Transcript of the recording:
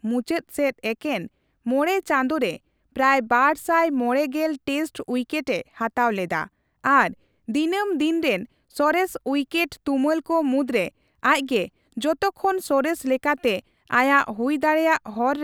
ᱢᱩᱪᱟᱹᱫ ᱥᱮᱫ ᱮᱠᱮᱱ ᱢᱚᱬᱮ ᱪᱟᱸᱫᱚ ᱨᱮ ᱯᱨᱟᱭ ᱵᱟᱨᱥᱟᱭ ᱢᱚᱲᱮ ᱜᱮᱞ ᱴᱮᱥᱴ ᱩᱭᱠᱮᱴᱼᱮ ᱦᱟᱛᱟᱣ ᱞᱮᱫᱟ ᱟᱨ ᱫᱤᱱᱟᱹᱢᱫᱤᱱ ᱨᱮᱱ ᱥᱚᱨᱮᱥ ᱩᱭᱠᱮᱴ ᱛᱩᱢᱟᱹᱞ ᱠᱚ ᱢᱩᱫᱨᱮ ᱟᱡᱜᱮ ᱡᱚᱛᱚ ᱠᱷᱚᱱ ᱥᱚᱨᱮᱥ ᱞᱮᱠᱟᱛᱮ ᱟᱭᱟᱜ ᱦᱩᱭ ᱫᱟᱲᱮᱭᱟᱜ ᱦᱚᱨ